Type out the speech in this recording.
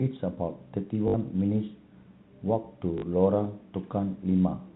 it's about thirty one minutes' walk to Lorong Tukang Lima